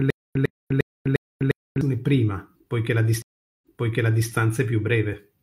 prima, poiché la distanza è più breve.